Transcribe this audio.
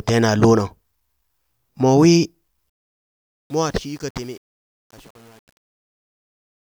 tena lona, mowi mwa shika teme, ka shoke nwa bimo,